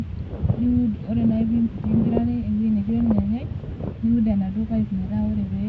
empirare enetii ornyanyai niud empipe naa